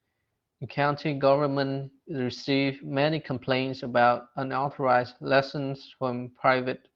The county government received many complaints about unauthorized lessons from private